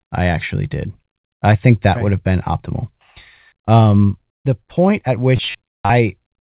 I actually did. I think that would have been optimal. Um, the point at which I